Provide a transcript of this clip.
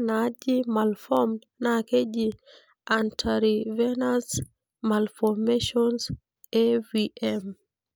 naaji malformed na keji arteriovenous malformations (AVM).